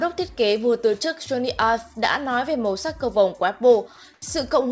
đốc thiết kế vừa từ chức Johnny Ive đã nói về màu sắc cầu vồng của Apple. Sự cộng